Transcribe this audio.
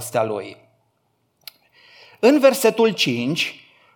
Lui. În versetul 5,